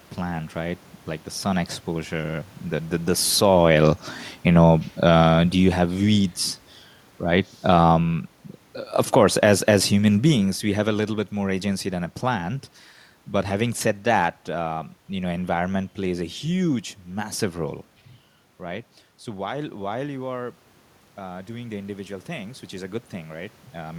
plant, right? Like the sun exposure, the the, the soil, you know. Uh, do you have weeds, right? Um, of course, as as human beings, we have a little bit more agency than a plant. But having said that, uh, you know, environment plays a huge, massive role, right? So while while you are uh, doing the individual things, which is a good thing, right? Uh,